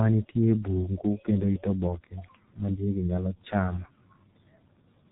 nitie bungu kendo it oboke magigi nyalo chamo.